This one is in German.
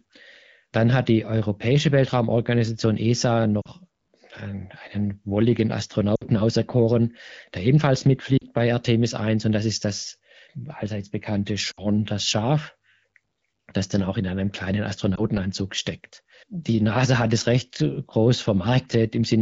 Dann hat die Europäische Weltraumorganisation ESA noch einen wolligen Astronauten auserkoren, der ebenfalls mitfliegt bei Artemis 1 und das ist das allseits bekannte Sean, das Schaf das dann auch in einem kleinen Astronautenanzug steckt. Die NASA hat es recht groß vermarktet im Sinne